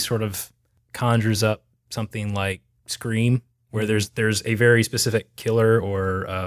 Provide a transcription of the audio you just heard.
sort of conjures up something like Scream, where mm-hmm. there's there's a very specific killer, or